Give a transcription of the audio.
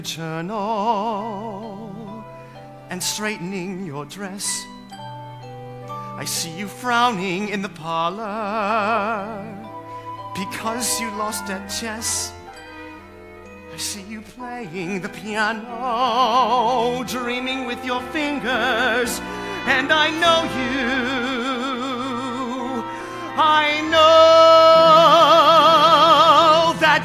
journal and straightening your dress. I see you frowning in the parlor because you lost at chess. I see you playing the piano, dreaming with your fingers, and I know you.